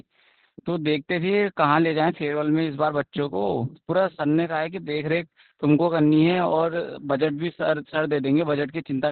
तो देखते फिर कहाँ ले जाएं फेयरवेल में इस बार बच्चों को पूरा सर ने कहा है कि देख रेख तुमको करनी है और बजट भी सर सर दे देंगे बजट की चिंता